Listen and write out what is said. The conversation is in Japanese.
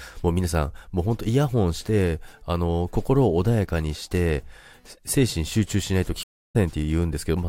もう皆さん、もうほんとイヤホンして、あの、心を穏やかにして、精神集中しないと聞せんって言うんですけど、ま